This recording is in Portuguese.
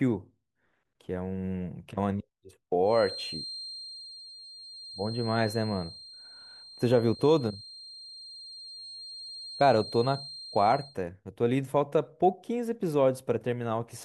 que é um que é um anime de esporte. Bom demais, né, mano? Você já viu todo? Cara, eu tô na quarta. Eu tô ali, falta pouquinhos episódios pra terminar o que